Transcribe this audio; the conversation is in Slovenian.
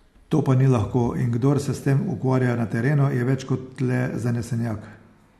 To pa ni lahko, in kdor se s tem ukvarja na terenu, je več kot le zanesenjak.